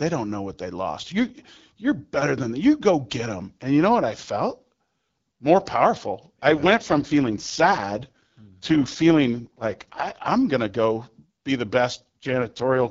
They don't know what they lost. You, you're better than them. You go get them. And you know what I felt? More powerful. Yeah. I went from feeling sad mm. to feeling like I, I'm going to go be the best janitorial